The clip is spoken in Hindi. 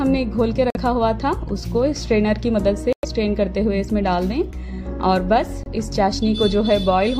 हमने घोल के रखा हुआ था उसको स्ट्रेनर की मदद से स्ट्रेन करते हुए इसमें डाल दें और बस इस चाशनी को जो है बॉईल